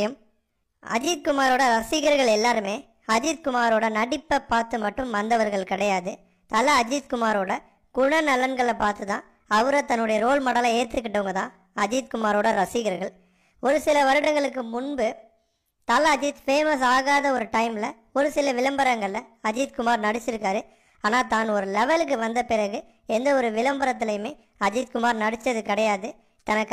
அஜித்குமாரோட ரசிகர்கள் எல்லாருமே அஜித்குமாரோட நடிப்பை பார்த்து மட்டும் வந்தவர்கள் கிடையாது தலை அஜித்குமாரோட குணநலன்களை பார்த்து தான் அவரை தன்னுடைய ரோல் மாடலை ஏற்றுக்கிட்டவங்க தான் அஜித்குமாரோட ரசிகர்கள் ஒரு சில வருடங்களுக்கு முன்பு தல அஜித் ஃபேமஸ் ஆகாத ஒரு டைமில் ஒரு சில விளம்பரங்களில் அஜித் குமார் நடிச்சிருக்காரு ஆனால் தான் ஒரு லெவலுக்கு வந்த பிறகு எந்த ஒரு விளம்பரத்துலையுமே அஜித்குமார் நடித்தது கிடையாது தனக்கு